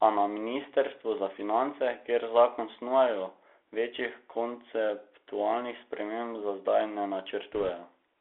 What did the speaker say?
A na ministrstvu za finance, kjer zakon snujejo, večjih konceptualnih sprememb za zdaj ne načrtujejo.